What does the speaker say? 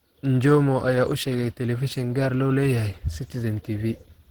Njomo ayaa u sheegay telefishin gaar loo leeyahay, Citizen TV.